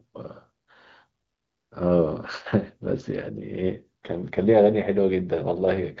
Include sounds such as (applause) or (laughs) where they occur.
آه (laughs) بس يعني إيه كان كان ليه أغاني حلوة جدا والله كان